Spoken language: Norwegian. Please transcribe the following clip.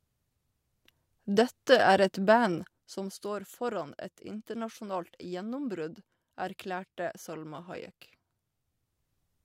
- Dette er et band som står foran et internasjonalt gjennombrudd, erklærte Salma Hayek.